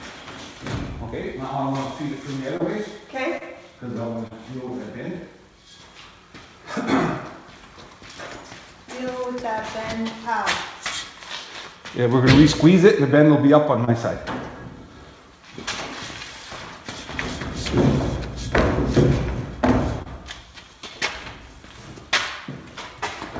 Okay, now I'm going to feed it from the other way. Okay. Because i to that bend. that bend how? Yeah, we're going to re-squeeze it and the bend will be up on my side.